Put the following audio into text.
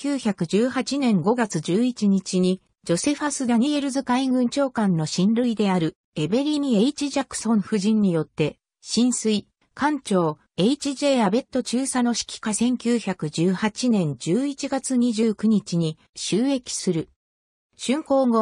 1918年5月11日にジョセファス・ダニエルズ海軍長官の親類であるエベリニ・エイチ・ジャクソン夫人によって、浸水、艦長、H.J. アベット中佐の指揮下1918年11月29日に収益する。竣工後、